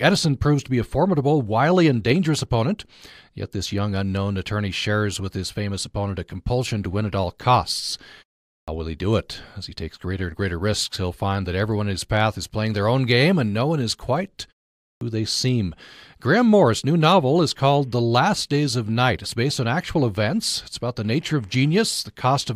Edison proves to be a formidable, wily, and dangerous opponent. Yet this young unknown attorney shares with his famous opponent a compulsion to win at all costs. How will he do it? As he takes greater and greater risks, he'll find that everyone in his path is playing their own game, and no one is quite who they seem. Graham Moore's new novel is called The Last Days of Night. It's based on actual events. It's about the nature of genius, the cost of